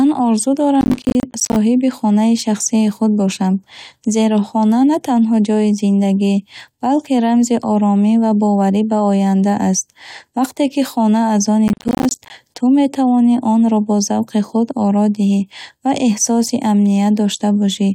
Ман орзу дорам, ки соҳиби хонаи шахсии худ бошам, зеро хона на танҳо ҷои зиндагӣ, балки рамзи оромӣ ва боварӣ ба оянда аст. Вақте ки хона аз они ту аст, ту метавонӣ онро бо завқи худ оро диҳӣ ва эҳсоси амният дошта бошӣ.